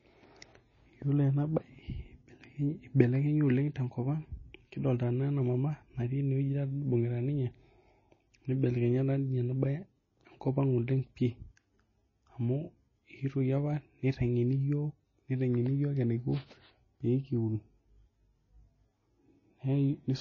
Yiolo ena nae ibelekenye oleng' tenkop ang'. Idolitaa naa ena mama aati ineweji nibungita ninye nibelekenye ninye ina bar enkop ang pii. Amu eetuoki apaa nitengeni iyiok nitengeni iyiok eniko pee kiun